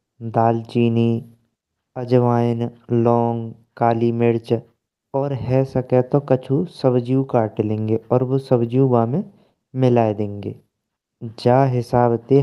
दालचीनी, अजवाइन, लौंग, कालीमिर्च और है सके तो कछू सब्जियाँ काट लेंगे। और बु सब्जियाँ बामे मिलाय देंगे का हिसाब ते